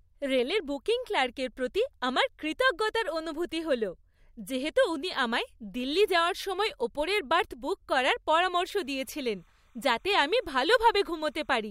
রেলের বুকিং ক্লার্কের প্রতি আমার কৃতজ্ঞতার অনুভূতি হল যেহেতু উনি আমায় দিল্লি যাওয়ার সময় ওপরের বার্থ বুক করার পরামর্শ দিয়েছিলেন যাতে আমি ভালোভাবে ঘুমোতে পারি।